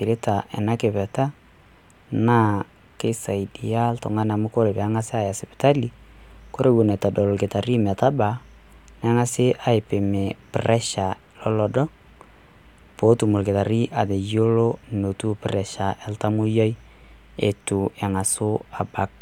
naipirita ena kipirta naa keisaidia oleng' amu teniking'asae aaya sipitali nikimpimi ore ewueji nedol olkitarri metabaa neng'asae aipimi pressure olodo peetum olkitarri atayiolo enetiu pressure eitu ang'as abak.